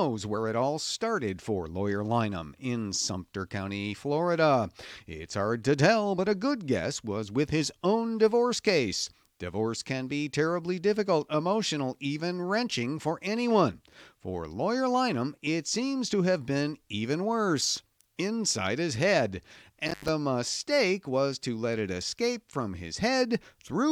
knows where it all started for Lawyer Lynham in Sumter County, Florida? It's hard to tell, but a good guess was with his own divorce case. Divorce can be terribly difficult, emotional, even wrenching for anyone. For lawyer Lynham, it seems to have been even worse inside his head and the mistake was to let it escape from his head, through